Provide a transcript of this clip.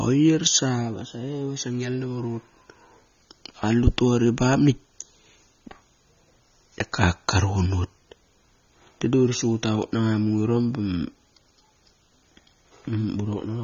qoir sa vasa ee va ngel navarut. Qalut toqori bap nakt e kak karuqun nut. Rote durusuqut ta wok nanga mungirom